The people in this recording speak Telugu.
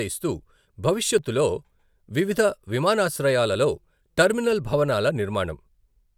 ఇస్తూ భవిష్యత్తులో వివిధ విమానాశ్రయాలలో టెర్మినల్ భవనాల నిర్మాణం